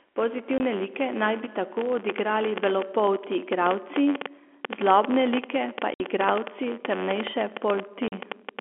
Pozitivne like naj bi tako odigrali belopolti igralci, zlobne like pa igralci temnejše polti.